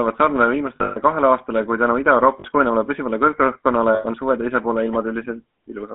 olevat sarnane viimasele kahele aastale, kui tänu Ida-Euroopas kujunevale püsivale kõrgrõhkkonnale on suve teisel poolel ilmad üldiselt